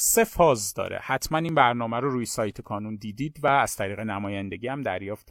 سه فاز داره حتما این برنامه رو روی سایت کانون دیدید و از طریق نمایندگی هم دریافت